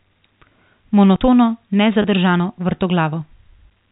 Monotono, nezadržno, vrtoglavo.